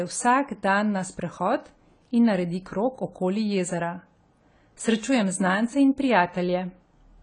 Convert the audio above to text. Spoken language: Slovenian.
vsak dan na sprehod in naredi krog okoli jezera: 'Srečujem znance in prijatelje.